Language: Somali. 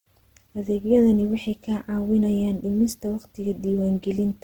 Adeegyadani waxay kaa caawinayaan dhimista wakhtiga diiwaangelinta.